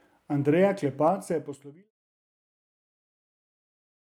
Andreja Klepač se je poslovila v konkurenci mešanih dvojic.